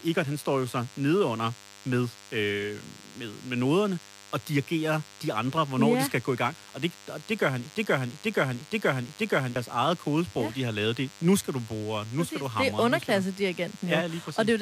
Egon han står jo så nede under med, øh, med, med noderne og dirigere de andre, hvornår ja. de skal gå i gang. Og det, og det gør han deres eget kodesprog, ja. de har lavet det. Nu skal du bore, nu præcis. skal du hamre. Det er underklassedirigenten. Ja, lige præcis. Og det er jo